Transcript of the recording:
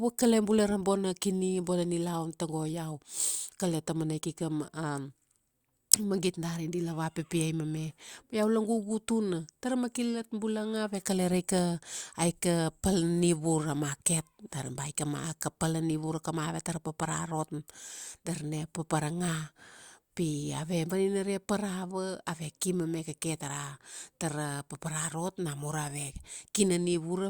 kale bula ra bona kini bona nilaun tago iau kale taumana ikika ma, a magit dari di la vapipiai mame, ma iau la gugu tuna. Tara makilalat bulanga ave ale raika, aika pal na nivura, a market dari ba aika pal na nivura kamavet tara papara rot. Darna papara nga. Pi ave vaninare pa ra ava, ave ki mame kake tara, tara papara rot namur ave, ki na nivura